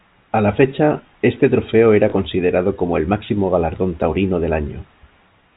A la fecha, este trofeo era considerado como el máximo galardón taurino del año.